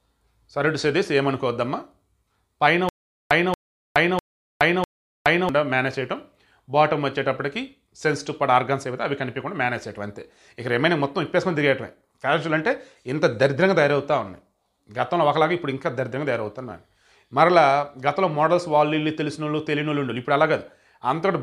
సరడు సదేసి ఏమనుకోవద్దమ్మా పైన మేనేజ్ చేయడం బాటమ్ వచ్చేటప్పటికి సెన్సిటివ్ పడ ఆర్గాన్స్ ఏవైతే అవి కనిపించకుండా మేనేజ్ చేయటం అంతే ఇక్కడ ఏమైనా మొత్తం ఇప్పేసుకొని తిరిగేటమే క్యాజువల్ అంటే ఇంత దరిద్రంగా తయారవుతూ ఉన్నాయి గతంలో ఒకలాగా ఇప్పుడు ఇంకా దరిద్రంగా తయారవుతున్నాను మరలా గతంలో మోడల్స్ వాళ్ళు తెలిసిన వాళ్ళు తెలియని వాళ్ళు ఉండాలి ఇప్పుడు అలా కాదు అంతటి